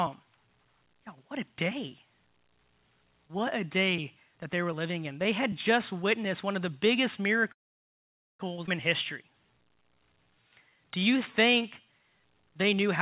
Now, what a day! What a day that they were living in. They had just witnessed one of the biggest miracles history. Do you think they knew how